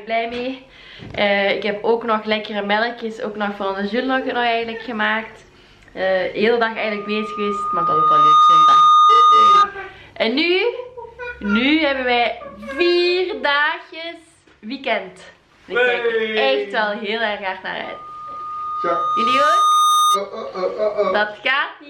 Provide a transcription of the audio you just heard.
blij mee. Eh, ik heb ook nog lekkere melkjes. Ook nog van de Jules nog eigenlijk gemaakt. Eh, de hele dag eigenlijk bezig geweest. Maar dat was wel leuk, zo'n dag. En nu, nu hebben wij vier dagjes weekend. echt wel heel erg hard naar uit. Jullie ook? dat gaat niet.